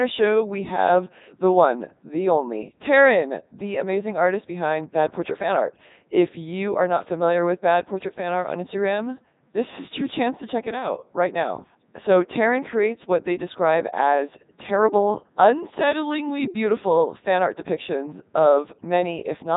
our show, we have the one, the only, Taryn, the amazing artist behind Bad Portrait Fan Art. If you are not familiar with Bad Portrait Fan Art on Instagram, this is your chance to check it out right now. So Taryn creates what they describe as terrible, unsettlingly beautiful fan art depictions of many, if not